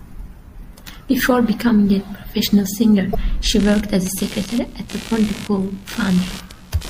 Before becoming a professional singer, she worked as a secretary at the Pontypool foundry.